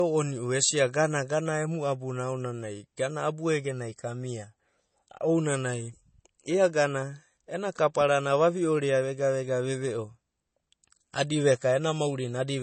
eo'oni'u esia gana, gana emu abuna aonanai abu egenai kamiava ounanai iagana ena kaparana vavi'oria vega veve'o a'adi vakana ena maurina adi